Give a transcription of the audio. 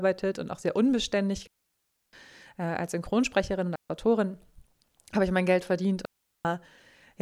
gearbeitet und auch sehr unbeständig äh, als Synchronsprecherin und Autorin habe ich mein Geld verdient war